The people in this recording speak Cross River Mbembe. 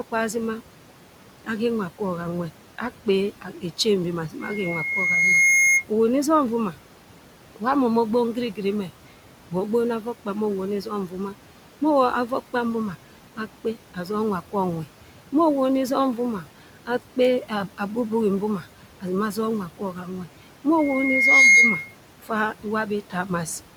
mekwa azima, aghe nwa kwo kha anwet, akpe echen mboma, assima akhe nwa kwo ghanwet. owoni sọm nvoma, ohamin ogbong hirihiri meh. mo ogbom affokpa mo owoni som nvoma, ma affokpa mboma, akpe assom nwa kwo nwerr, akpe abuhi buhi mboma assim asom nwa kwo hanwerr. mo owoni som nvoma ffa iwa abi ittaa ama si